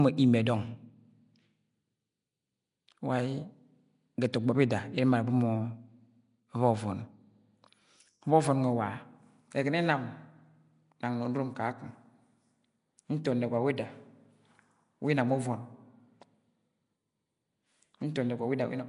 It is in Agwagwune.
mọ imiẹ dọng, why ga ẹtọgbọ bida dmo abo mọ bọ ọvọn, bọ ọvọn egogono onurom kakung nto onẹgwa wida wẹ inam uvọn, nto onegwa wida we